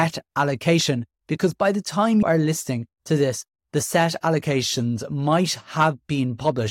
allocation because by the time are listening to this, the set allocations might have been published